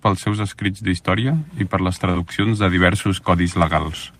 pels seus escrits d'història i per les traduccions de diversos codis legals.